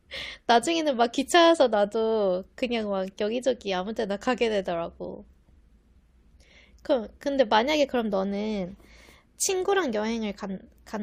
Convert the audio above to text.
나중에는 막 기차에서 나도 그냥 막 여기저기 아무 데나 가게 되더라고. 그럼, 근데 만약에 그럼 너는 친구랑 여행을 간,